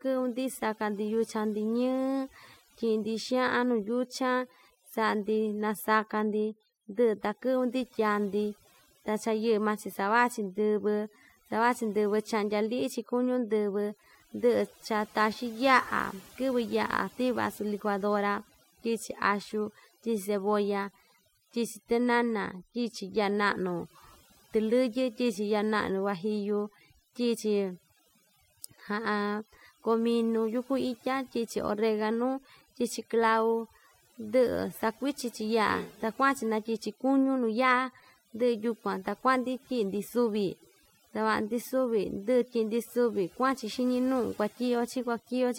kɨꞌvɨ‑ndi saka‑ndi yucha‑ndi ñii tyiꞌi‑ndi xaꞌan nuu yuchan saꞌa‑ndi nasaka‑ndi ndɨꞌɨ ta kɨꞌvɨ‑ndi tya‑ndi ta cha yɨꞌɨ maa‑chi savaꞌa‑chi ndɨvɨ savaꞌa‑chi ndɨvɨ chaꞌndya liꞌi‑chi kuñu ndɨvɨ ndɨꞌɨ cha taxin yaꞌa kɨꞌvɨ yaꞌa tii vasu liquadora tyiꞌi‑chi axu tyiꞌi‑chi cebolla tyiꞌi‑chi tɨnana tyiꞌi‑chi yaꞌa naꞌnu tɨlɨyɨ tyiꞌi‑chi yaꞌa naꞌnu guajillu tyiꞌi‑chi cominu yuku itya tyiꞌi‑chi oreganu tyiꞌi‑chi clau ndɨꞌɨ sakuichi‑chi yaꞌa ta kuaꞌa‑chi natyiꞌi‑chi kuñu nuu yaꞌa ndɨꞌɨ yukuan ta kuaꞌa‑ndi tyiꞌ‑ndi suvi savaꞌa‑ndi suvi ndɨꞌɨ tyiꞌi‑ndi suvi kuaꞌan‑chi xiñi nuꞌu kuatyiꞌyo‑chi kuatyiꞌyo‑chi